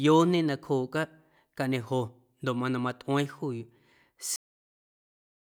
cwiyooñe nacjooꞌ caꞌ cañejo ndoꞌ mana matꞌueeⁿ juuyoꞌ